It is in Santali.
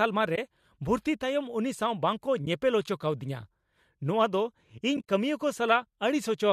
ᱛᱟᱞᱢᱟ ᱨᱮ ᱵᱷᱩᱨᱛᱤ ᱛᱟᱭᱚᱢ ᱩᱱᱤ ᱥᱟᱶ ᱵᱟᱝᱠᱚ ᱧᱮᱯᱮᱞ ᱚᱪᱚ ᱠᱟᱣᱫᱤᱧᱟᱹ ᱾ ᱱᱚᱣᱟ ᱫᱚ ᱤᱧ ᱠᱟᱹᱢᱤᱭᱟᱹ ᱠᱚ ᱥᱟᱞᱟᱜ ᱟᱹᱲᱤᱥ ᱚᱪᱚ